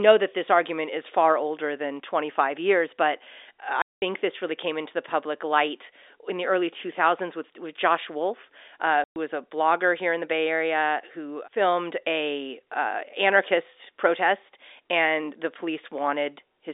know that this argument is far older than 25 years, but I think this really came into the public light in the early 2000s with, with Josh Wolf, uh, was a blogger here in the Bay Area, who filmed a uh, anarchist protest, and the police wanted his